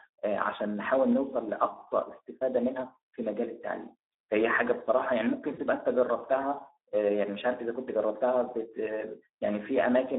آه، عشان نحاول نوصل لأقصى استفادة منها في مجال التعليم فهي حاجة بصراحة يعني ممكن تبقى أنت جربتها آه، يعني مش عارف إذا كنت جربتها بت يعني في أماكن